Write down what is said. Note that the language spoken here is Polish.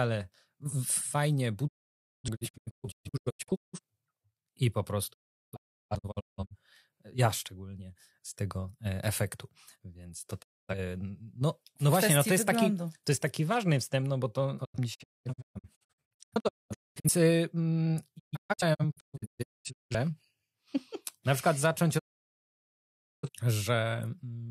wcale fajnie budżetowo mogliśmy kupić dużo ciuchów i po prostu być bardzo zadowolonym. E, ja szczególnie z tego e, efektu. Więc to E, no, no właśnie, no to, jest taki, to jest taki ważny wstęp, no bo to o tym dzisiaj rozmawiamy. No dobrze, więc y, mm, ja chciałem powiedzieć, że na przykład zacząć że mm,